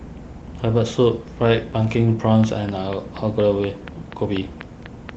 Herbal Soup Fried Pumpkin Prawns and Gobi